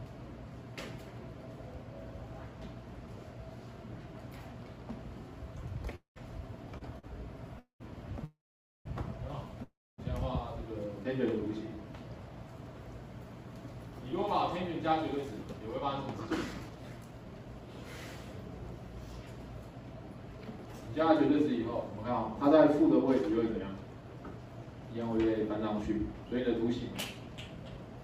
的图形，你如果把 t a 加绝对值，也会发生什么事情？你加绝对值以后，我们看啊，它在负的位置会怎样？一样会被搬上去，所以的图形。